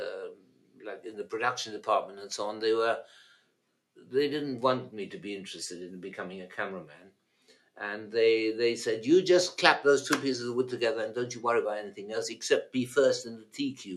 um, like in the production department and so on, they were they didn't want me to be interested in becoming a cameraman. And they, they said, you just clap those two pieces of wood together and don't you worry about anything else except be first in the TQ.